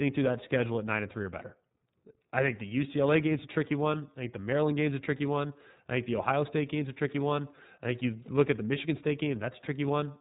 through that schedule at 9 and 3 or better. I think the UCLA game's a tricky one. I think the Maryland game's a tricky one. I think the Ohio State game's a tricky one. I think you look at the Michigan State game, that's a tricky one.